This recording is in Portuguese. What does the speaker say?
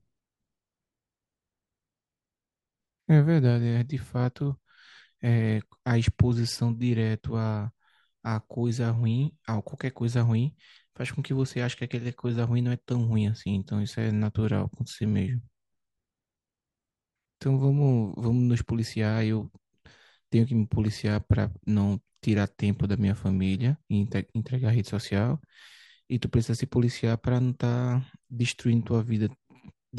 É verdade, é, de fato, é, a exposição direto a, a coisa ruim, a qualquer coisa ruim, faz com que você ache que aquela coisa ruim não é tão ruim assim. Então, isso é natural acontecer mesmo. Então, vamos, vamos nos policiar. Eu tenho que me policiar para não tirar tempo da minha família e entregar a rede social. E tu precisa se policiar para não estar tá destruindo tua vida de